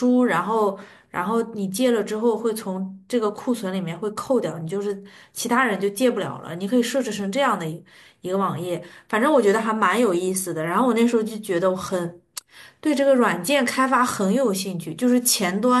书，然后然后你借了之后会从这个库存里面会扣掉，你就是其他人就借不了了。你可以设置成这样的一一个网页，反正我觉得还蛮有意思的。然后我那时候就觉得我很对这个软件开发很有兴趣，就是前端